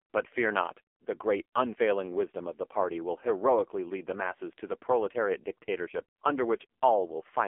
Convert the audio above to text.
But fear not, the great unfailing wisdom of the party will heroically lead the masses to the proletariat dictatorship under which all will finally